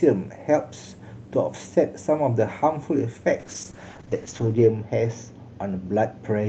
helps to offset some of the harmful effects that sodium has on blood